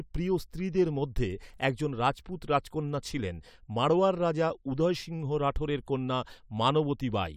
প্রিয় স্ত্রীদের মধ্যে একজন রাজপুত রাজকন্যা ছিলেন, মাড়োয়ারের রাজা উদয় সিংহ রাঠোরের কন্যা মানবতী বাই।